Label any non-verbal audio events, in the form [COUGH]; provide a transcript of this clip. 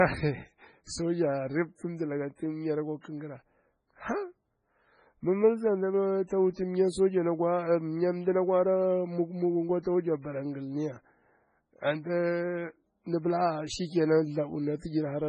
[LAUGHS] soja a ripti mɗilaka tiri mnyar akwa ƙigira [LAUGHS] mimmiri pza'a, an tsa pila ta wuti mnya ɗim akwa hara mɗik mɗik gwa, tsawa bara jakti ngilni ya a, ati [HESITATION] nɗi pila a a shikenan nɗi pila thlaɓwa nati jir